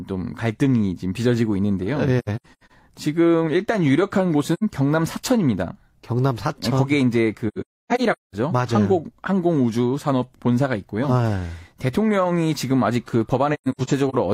좀 갈등이 지금 빚어지고 있는데요. 예. 지금 일단 유력한 곳은 경남 사천입니다. 경남 사천. 거기에 이제 그 카이라고 하죠. 맞아요. 한국 항공우주산업 본사가 있고요. 에이. 아, 예. 대통령이 지금 아직 그 법안에는 구체적으로